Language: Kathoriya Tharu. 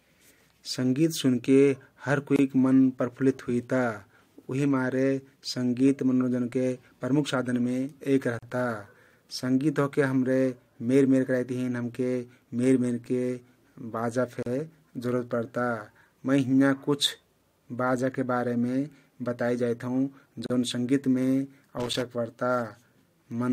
संगित सुनके हर कुइक मन प्रफुल्लित हुइता । उही मारे संगित मनोरञ्जनके प्रमुख साधन महती एक रहता । संगित ओहके हम्रे मेर मेरक कराइक तहिन हमके मेर मेरके बाजा फे जरुरत पर्ता । मै हिंयाँ कुछ बाजाके बारेमे बताइ जाइत हउँ जउन संगितमे अवश्यक पर्ता ।